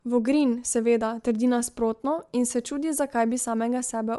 Vogrin, seveda, trdi nasprotno in se čudi, zakaj bi samega sebe